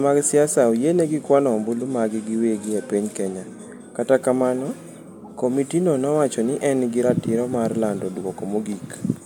mag siasa oyienegi kwano ombulu maggi giwegi e piny Kenya, Kata kamano, komitino nowacho ni en gi ratiro mar lando duoko mogik.